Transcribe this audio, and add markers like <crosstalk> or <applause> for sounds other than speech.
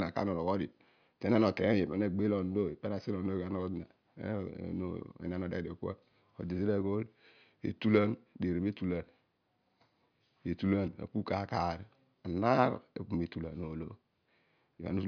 ana onogho dio but isha ana oteiyio pana gbeel onon ooy ana expect lo oiy o ka rogho zina <unintelligible> enaan odoghe dio kua. Etulan apu kaar kaar. ibhana utulan ana onuedio